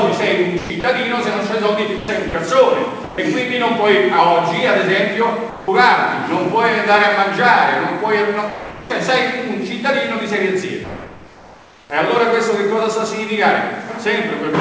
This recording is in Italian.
sei un cittadino, se non hai i soldi sei un cazzone e quindi non puoi a oggi ad esempio curarti, non puoi andare a mangiare, non puoi, no, cioè sei un cittadino di serie Z. E allora questo che cosa sta a significare? Sempre quel